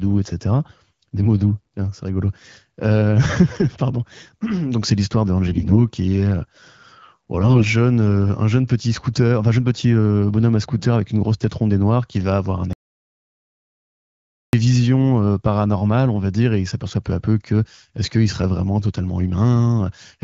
etc. Des modou c'est rigolo. pardon. Donc c'est l'histoire de qui est voilà un jeune euh, un jeune petit scooter enfin jeune petit euh, bonhomme à scooter avec une grosse tête ronde et noire qui va avoir un visions euh, paranormales on va dire et il s'aperçoit peu à peu que est-ce qu'il serait vraiment totalement humain